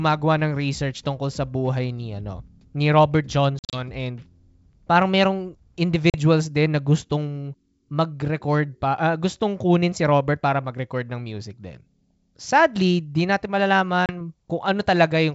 gumagawa ng research tungkol sa buhay ni ano ni Robert Johnson and parang merong individuals din na gustong mag-record pa, uh, gustong kunin si Robert para mag-record ng music din. Sadly, di natin malalaman kung ano talaga yung